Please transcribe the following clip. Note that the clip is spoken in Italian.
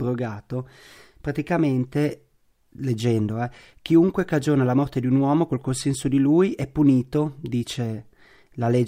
abrogato, praticamente, leggendo, eh, chiunque cagiona la morte di un uomo col consenso di lui è punito, dice la legge